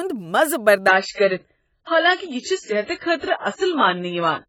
ہنٛد مزٕ برداشت کٔرتھ حالانکہ یہ چھ صحت خٲطرٕ اصل ماننہٕ یوان۔